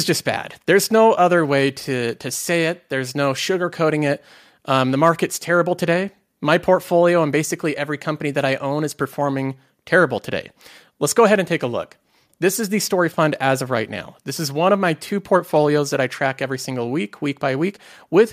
just bad. There's no other way to, to say it, there's no sugarcoating it. Um, the market's terrible today. My portfolio and basically every company that I own is performing terrible today. Let's go ahead and take a look. This is the story fund as of right now. This is one of my two portfolios that I track every single week, week by week, with